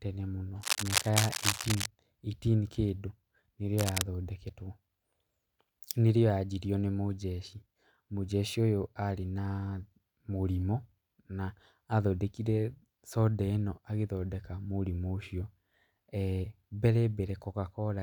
tene mũno mĩaka ya ĩitini kĩndũ, nĩrĩo yathondeketwo. Nĩrĩo yanjirio nĩ mũjeshi. Mũjeshi ũyũ arĩ na mũrimũ athondekire soda ĩno agĩthondeka mũrimũ ũcio. Mbere mbere Coca-cola